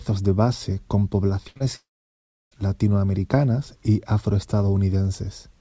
de base con poblaciones latinoamericanas y afroestadounidenses.